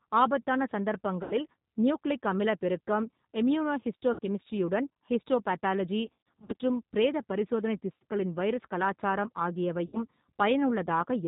ஆபத்தான சந்தர்ப்பங்களில், நியூக்ளிக் அமில பெருக்கம், இம்யூனோஹிஸ்டோகெமிஸ்ட்ரியுடன் ஹிஸ்டோபாத்தாலஜி, மற்றும் பிரேத பரிசோதனை திசுக்களின் வைரஸ் கலாச்சாரம் ஆகியவையும் பயனுள்ளதாக